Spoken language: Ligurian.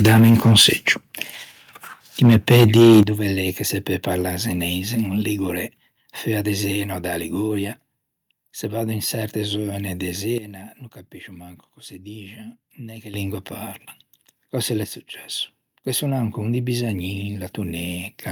dâme un conseggio. Ti me peu dî dove l'é che se peu parlâ zeneise un ligure feua de Zena ò da-a Liguria? Se vaddo in çerte zöne de Zena no capiscio manco cöse dixan né che lingua parlan. Cöse l'é successo? Ghe son ancon di besagnin, lattonê,